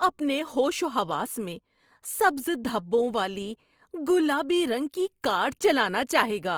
اپنے ہوش و حواس میں سبز دھبوں والی گلابی رنگ کی کار چلانا چاہے گا؟